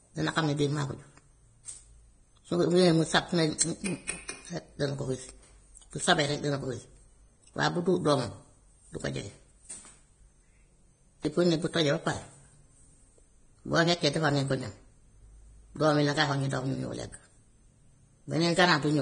dana xam ne bii maa ko jur su bu nee nii sab ne rek dana ko wuyu si, bu sabee rek dana ko wuyu si, waaye bu dut doomam du ko jege léegi kon nen bu tojee ba pare boo lekkee defar nañ ko ñëw doomam yi la koy xoo ñu daw ñu ñëw lekk, beneen ganaar gu